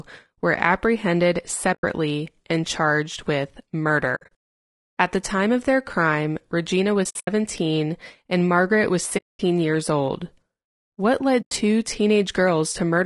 were apprehended separately and charged with murder. At the time of their crime, Regina was 17 and Margaret was 16 years old. What led two teenage girls to murder